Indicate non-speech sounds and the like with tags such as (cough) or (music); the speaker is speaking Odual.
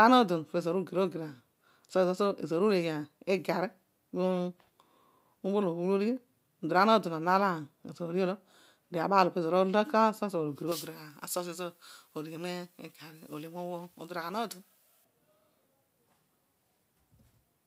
aadon pezor ugir ogir, sọ pezoor uleey igarri olo ami umina udighi. Uduroghaan aadon onon ala, esi ughi õolõ. Adio abaal õ pezõor ughi ma achurch ezõr (unintelligible) ugir ogir achuch ezoor. pezoor umina udighi migorri ule maa don.